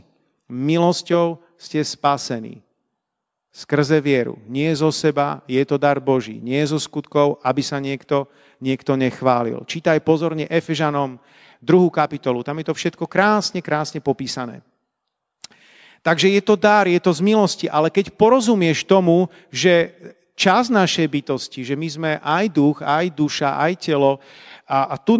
Milosťou ste spasení. Skrze vieru. Nie zo seba, je to dar Boží. Nie zo skutkov, aby sa niekto, niekto nechválil. Čítaj pozorne Efežanom 2. kapitolu. Tam je to všetko krásne, krásne popísané. Takže je to dar, je to z milosti, ale keď porozumieš tomu, že čas našej bytosti, že my sme aj duch, aj duša, aj telo. A, a tu